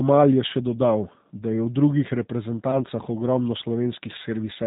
Hudomalj je še dodal, da je v drugih reprezentancah ogromno slovenskih serviserjev.